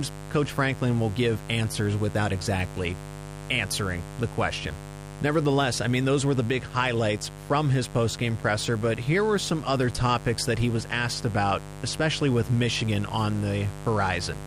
Coach Franklin will give answers without exactly answering the question. Nevertheless, I mean, those were the big highlights from his postgame presser, but here were some other topics that he was asked about, especially with Michigan on the horizon.